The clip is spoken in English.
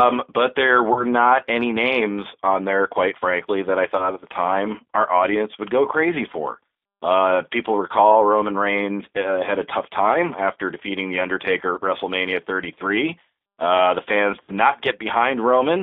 Um, but there were not any names on there, quite frankly, that I thought at the time our audience would go crazy for. Uh, people recall Roman Reigns uh, had a tough time after defeating The Undertaker at WrestleMania 33. Uh, the fans did not get behind Roman